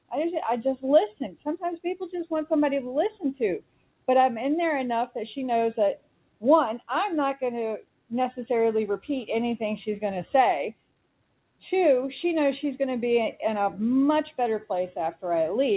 I just I just listened. Sometimes people just want somebody to listen to, but I'm in there enough that she knows that one, I'm not going to necessarily repeat anything she's going to say. Two, she knows she's going to be in a much better place after I leave.